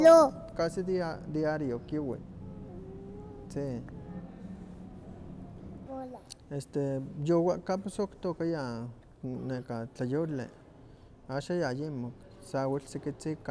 casi dia- diario kiuwi, sí. Este yuwehka pus okitokahay tlayoli, axan yayimo, saweltzikitzi